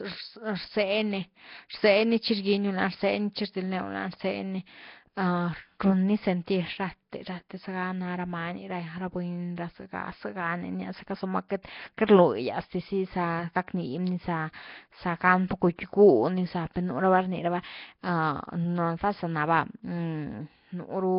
rzaeñ- rzaeñ ni chi rgiñu lani, rzaeñ ni chi rdilnew lani rzeñ ni, run ni sentir rathe rathe za ga na ra miny, ra buny zega-zega nia zacka csomen queity rluigyas di zy sa gacknibni, za gan packu gun ni za per nú rava rnirava, val za na va